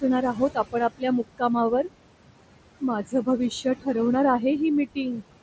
पोचणार आहोत आपण आपल्या मुक्कामावर? माझं भविष्य ठरवणार आहे ही मीटिंग.